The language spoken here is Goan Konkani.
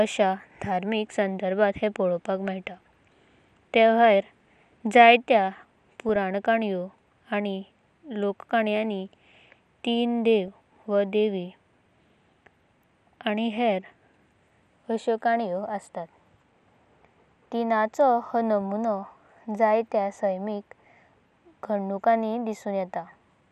असया धार्मिक संदर्भांत हें पालोवणक मिलत। तेया भायर जयत्य पुराणकाण्यांनी आनी लोककाण्यांनी तिन देव, देवी वा हेरा अशो काण्यो असता। तिनांचो हो नमोनो जयत्य सैमिका घडनुकाणणया दिसून येता।